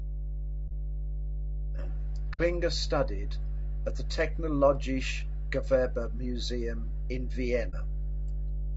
Klinger studied at the Technologisches Gewerbemuseum in Vienna.